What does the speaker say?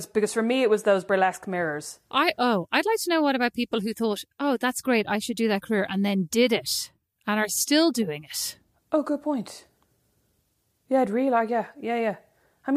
because for me, it was those burlesque mirrors. I oh, I'd like to know what about people who thought, oh, that's great, I should do that career, and then did it and are still doing it. Oh, good point. Yeah, I'd are. Yeah, yeah, yeah. I